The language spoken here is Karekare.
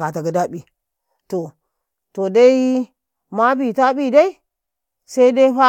kata gidaƃi to tode maƃitaƃi dai sedefa